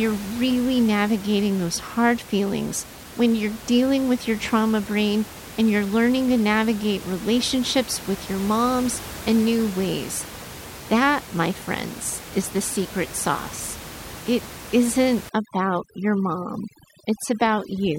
you're really navigating those hard feelings, when you're dealing with your trauma brain and you're learning to navigate relationships with your moms in new ways. That, my friends, is the secret sauce. It isn't about your mom. It's about you.